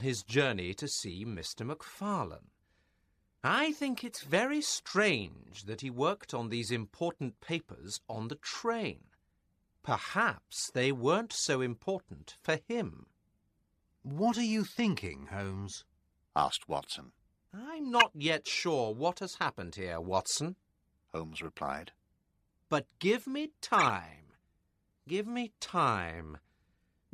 his journey to see Mr. Macfarlane. I think it's very strange that he worked on these important papers on the train. Perhaps they weren't so important for him. What are you thinking, Holmes? asked Watson. I'm not yet sure what has happened here, Watson, Holmes replied. But give me time. Give me time.